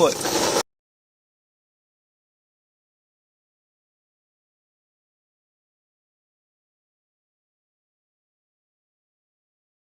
folgt.